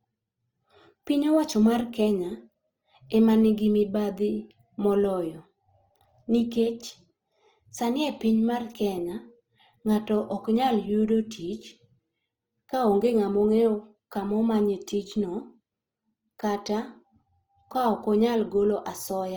Piny owacho mar Kenya ema nigi mibadhi moloyo, nikech sani e piny mar Kenya, ng'ato ok nyal yudo tich kaonge ng'amo ng'eyo kamomanye tijno kata kaok onyal ogolo asoya